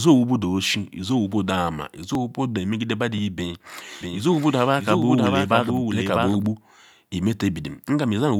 si owu budu oshen ize owu budu ama izo eu budu omegide budu euyi izo wu budu baka bewule behule nyeha beqbu imete biden nqa iz. Nu owu